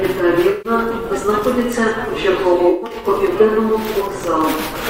Віталіївна знаходиться чергового по південному вокзалу.